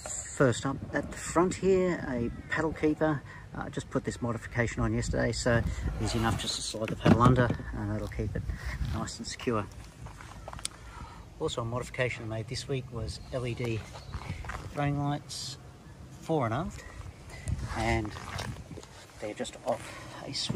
first up at the front here, a paddle keeper. Uh, I just put this modification on yesterday, so easy enough just to slide the paddle under and that'll keep it nice and secure. Also a modification made this week was LED running lights fore and aft and they're just off a switch